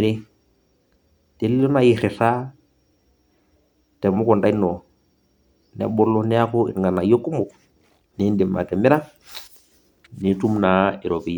Tenilo naai airrira teemukunda ino, nebulu neeku irnganayio kumok, niindim atimira, nitum naa